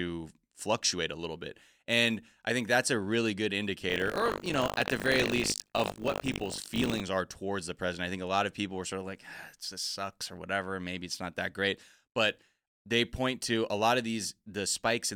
to fluctuate a little bit. And I think that's a really good indicator, or, you know, at the very least, of what people's feelings are towards the president. I think a lot of people were sort of like, ah, this sucks or whatever. Maybe it's not that great. But they point to a lot of these the spikes in